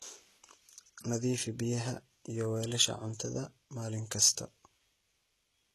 Nadiifi biyaha iyo weelasha cuntada maalin kasta.